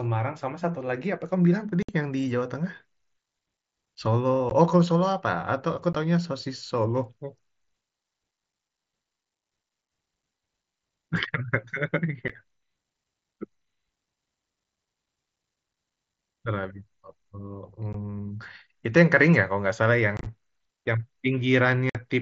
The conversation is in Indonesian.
Semarang sama satu lagi apa kamu bilang tadi yang di Jawa Tengah? Solo. Oh, kalau Solo apa? Atau aku taunya sosis Solo. Serabi soto. Hmm. Itu yang kering ya, kalau nggak salah yang yang pinggirannya